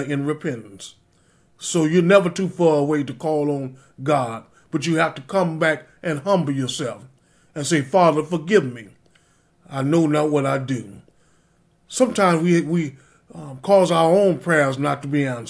in repentance. So you're never too far away to call on God, but you have to come back and humble yourself and say, Father, forgive me. I know not what I do. Sometimes we, we um, cause our own prayers not to be